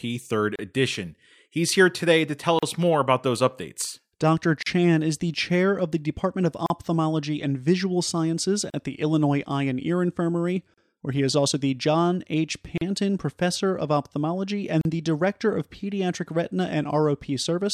3rd Edition. He's here today to tell us more about those updates. Dr. Chan is the chair of the Department of Ophthalmology and Visual Sciences at the Illinois Eye and Ear Infirmary, where he is also the John H. Panton Professor of Ophthalmology and the Director of Pediatric Retina and ROP Service.